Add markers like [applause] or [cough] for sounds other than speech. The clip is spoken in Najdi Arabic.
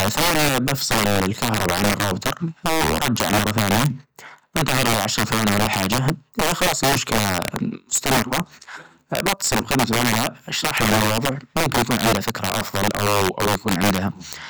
[hesitation] ثمن بفصل الكهرباء عن الراوتر ورجع مرة ثانية انتظر لي عشر ثواني ولا حاجة. اذا خلصت المشكلة مستمرة. باتصل بخدمة العملاء اشرح لهم الوظع. ممكن يكون عنده فكرة افظل او او يكون عنده